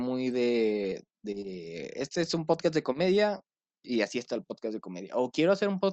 muy de, de este es un podcast de comedia y así está el podcast de comedia. O quiero hacer un